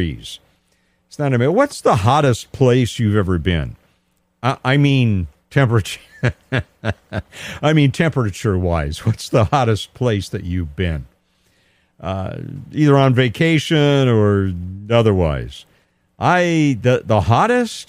degrees. It's not a minute. What's the hottest place you've ever been? I, I mean temperature. I mean temperature wise. What's the hottest place that you've been? Uh, either on vacation or otherwise. I the the hottest